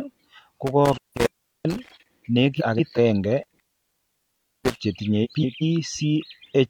nekit agenge chetinye PCH1